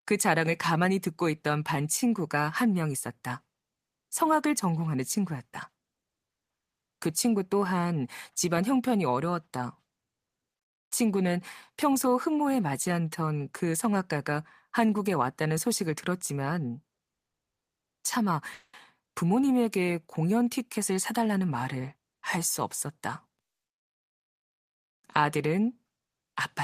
그 자랑을 가만히 듣고 있던 반 친구가 한 명 있었다. 성악을 전공하는 친구였다. 그 친구 또한 집안 형편이 어려웠다. 친구는 평소 흠모에 맞지 않던 그 성악가가 한국에 왔다는 소식을 들었지만 차마 부모님에게 공연 티켓을 사달라는 말을 할 수 없었다. 아들은 아빠에게